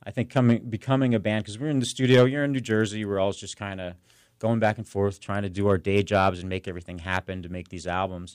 I think coming becoming a band because we are in the studio. You're in New Jersey. We're all just kind of going back and forth, trying to do our day jobs and make everything happen to make these albums,